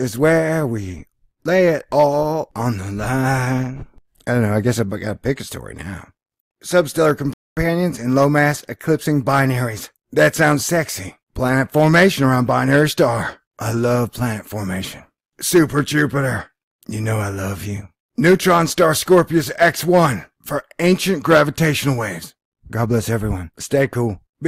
is where we lay it all on the line. I don't know, I guess I have gotta pick a story now. Substellar companions in low mass eclipsing binaries. That sounds sexy. Planet formation around Binary Star. I love planet formation. Super Jupiter. You know I love you. Neutron star Scorpius X1 for ancient gravitational waves. God bless everyone. Stay cool. Be